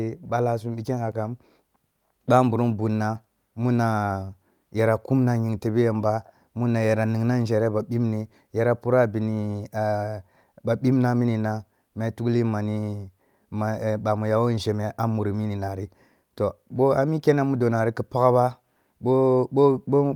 bike ba lasum pike yakam baburum bunna mune yara kumna ying tbe yamba muna yara ningha nzhere ba bi ɓne yara pura bum a ba bibna minina ma ya tukhini mani, ma e ɓami ya wo zheme a muri muri nari, to bo a mi kene mudonari ki pakb ba.